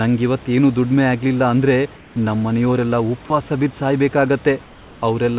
ನಂಗಿವತ್ತ್ ಏನೂ ದುಡ್ಮೆ ಆಗ್ಲಿಲ್ಲ ಅಂದ್ರೆ ನಮ್ಮನೆಯೋರೆಲ್ಲ ಉಪ್ವಾಸ ಬಿದ್ದ್ ಸಾಯ್ಬೇಕಾಗತ್ತೆ, ಅವ್ರೆಲ್ಲ